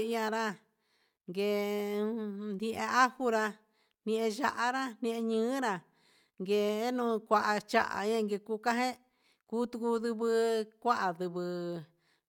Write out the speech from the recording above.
ñada nguen nguna junra nichanrá, enyunra ihenu ngun kua ya'a yeni kuka jé kutu nduguu kua nduguu